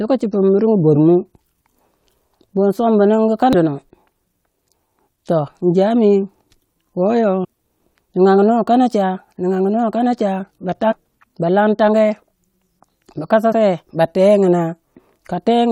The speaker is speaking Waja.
yoko chika in miringu borbirmu boh, in sombu ningu kana dono toh injami woya ningagnuwei kanacha ningagnuwei kanachaba, tonge ba lantage ba kasa sei ba teguna ka tegyin